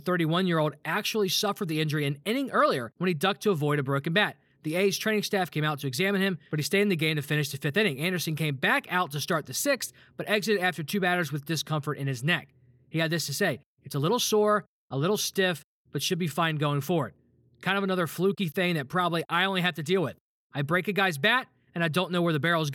31 year old actually suffered the injury an inning earlier when he ducked to avoid a broken bat. The A's training staff came out to examine him, but he stayed in the game to finish the fifth inning. Anderson came back out to start the sixth, but exited after two batters with discomfort in his neck. He had this to say It's a little sore, a little stiff, but should be fine going forward. Kind of another fluky thing that probably I only have to deal with. I break a guy's bat, and I don't know where the barrel's